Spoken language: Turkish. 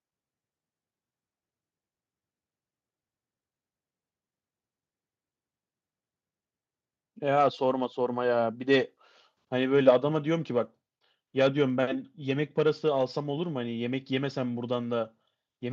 Ya sorma sorma ya. Bir de hani böyle adama diyorum ki bak Ya diyorum ben yemek parası alsam olur mu? Hani yemek yemesem buradan da